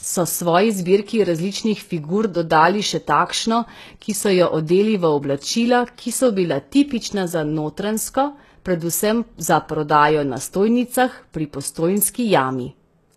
so svoji zbirki različnih figur dodali še takšno, ki so jo odeli v oblačila, ki so bila tipična za Notranjsko, predvsem za prodajo na stojnicah pri Postojnski jami.